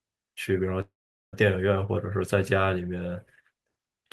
去，比如说电影院或者是在家里面